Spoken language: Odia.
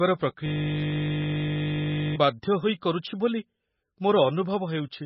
ପ୍ରକ୍ରିୟାଟି ବାଧ୍ୟ ହୋଇ କରୁଛି ବୋଲି ମୋର ଅନୁଭବ ହେଉଛି।